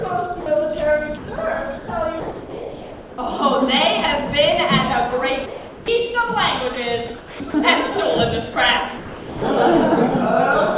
Most military, salutation. Oh, they have been at a great feast of languages and stolen the scraps.